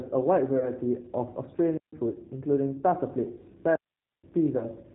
a wide variety of Australian food including starter plates salads pizzas